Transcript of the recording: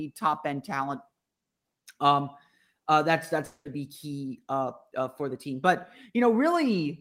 need top end talent. Um, uh, that's that's to be key uh, uh, for the team. But you know, really,